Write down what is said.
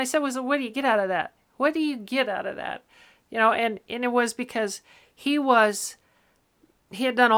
I said, was, well, what do you get out of that? What do you get out of that? You know, and, and it was because he was, he had done